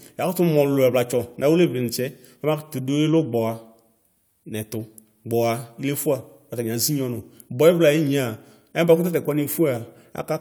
yakʋtʋ ɔlʋlʋ ɛvlatsɔ nawʋ ilevle nitiɛ ɔbakʋtʋ dʋ ilʋ gbɔwa iliefʋa atani azinye ɔnʋ bʋa ɛvla ayinyea ɛbʋakʋ tɛtɛkʋ wani efʋa akakʋ